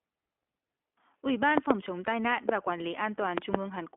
Ủy ban Phòng chống tai nạn và Quản lý An toàn Trung ương Hàn